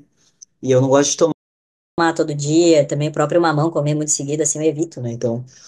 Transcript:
E eu não gosto de tomar todo dia, também o próprio mamão, comer muito seguido, assim, eu evito, né? Então.